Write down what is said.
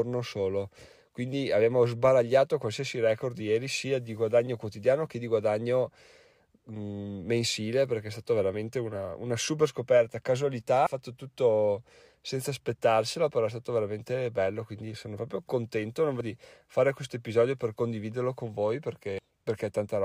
giorno solo. Quindi abbiamo sbaragliato qualsiasi record ieri sia di guadagno quotidiano che di guadagno Mm, mensile perché è stata veramente una, una, super scoperta, casualità, fatto tutto senza aspettarsela, però è stato veramente bello, quindi sono proprio contento, non di fare questo episodio per condividerlo con voi perché, perché è tanta